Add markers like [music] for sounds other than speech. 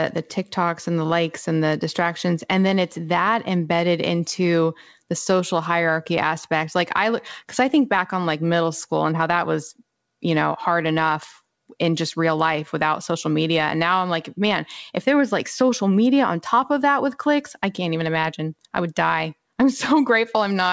the TikToks and the likes and the distractions and then it's that embedded into the social hierarchy aspect. Like I look cuz I think back on like middle school and how that was, you know, hard enough in just real life without social media. And now I'm like, man, if there was like social media on top of that with clicks, I can't even imagine. I would die. I'm so [laughs] grateful I'm not